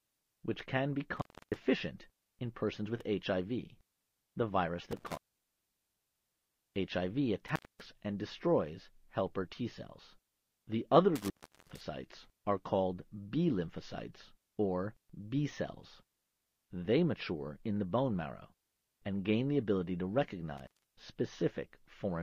which can become deficient in persons with HIV, the virus that HIV attacks and destroys helper T cells. The other lymphocytes are called B lymphocytes or B cells. They mature in the bone marrow and gain the ability to recognize specific foreign